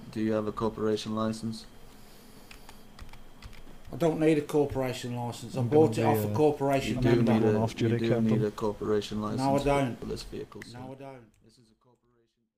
do you have a corporation license? I don't need a corporation license. I i bought it off a, a corporation you member. a, off you do need a corporation license. No, I don't. For this vehicle. So no, I don't. This is a corporation